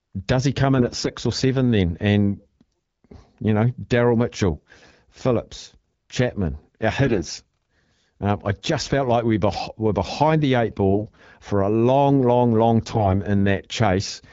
does he come in at six or seven then? And you know, Daryl Mitchell, Phillips, Chapman, our hitters, um, I just felt like we beh- were behind the eight ball for a long, long, long time in that chase